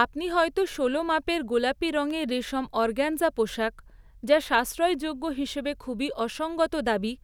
আপনি হয়তো ষোলো মাপের গোলাপি রঙের রেশম অর্গাঞ্জা পোশাক, যা সাশ্রয়যোগ্য হিসেবে খুবই অসংগত দাবি,